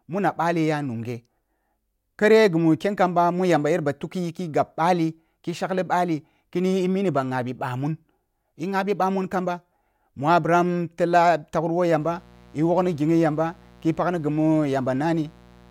muna bal ya nunghe kere ghi mu ken kamba mu yamba yer ba tikhi yi ki gab ball ki shagli bali ki ni i mini ba ngha bi ɓamun i ngha bi ɓamun kamba mu abraham tella ta wuru woh yamba i wogni ghinho yamba ki pagni ghi mu yamba i wogni ghinho yamba ki pagni ghi mu yamba nani